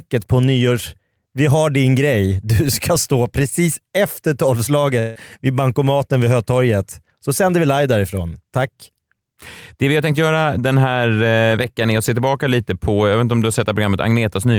knäcket på nyårs... Vi har din grej. Du ska stå precis efter tolvslaget vid bankomaten vid Hötorget. Så sänder vi live därifrån. Tack! Det vi har tänkt göra den här eh, veckan är att se tillbaka lite på, jag vet inte om du har sett programmet Agnetas